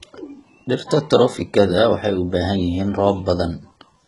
Dhirta trofikada waxay u baahan yihiin roob badan.